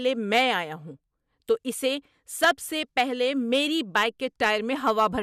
میں آیا ہوں، تو اسے سب سے پہلے میری بائیک کے ٹائر میں ہوا